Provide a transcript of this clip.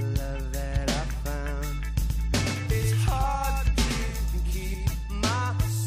love that I found. It's hard to keep my